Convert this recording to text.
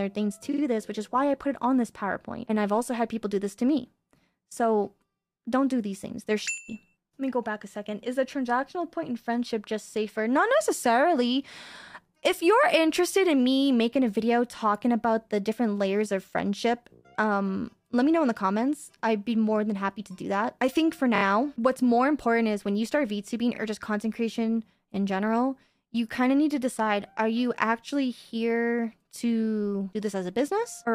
things to this, which is why I put it on this PowerPoint. And I've also had people do this to me. So don't do these things. They're shitty. Let me go back a second. Is a transactional point in friendship just safer? Not necessarily. If you're interested in me making a video talking about the different layers of friendship, um, let me know in the comments. I'd be more than happy to do that. I think for now, what's more important is when you start VTubing or just content creation in general, you kind of need to decide are you actually here to do this as a business or